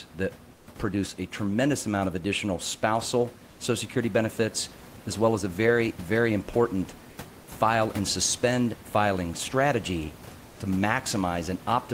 that produce a tremendous amount of additional spousal Social Security benefits, as well as a very, very important file and suspend filing strategy to maximize and